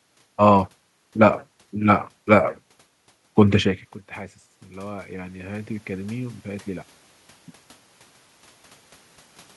اه لا لا لا كنت شاكك كنت حاسس اللي هو يعني هل انت بتكلميه فقالت لي لا